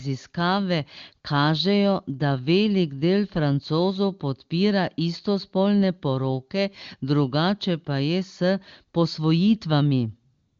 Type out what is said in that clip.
raziskave kažejo, da velik del Francozov podpira istospolne poroke, drugače pa je s posvojitvami.